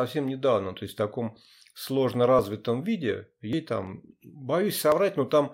совсем недавно, то есть в таком сложно развитом виде, ей там, боюсь соврать, но там